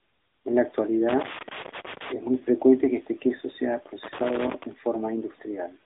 En la actualidad, es muy frecuente que este queso sea procesado en forma industrial.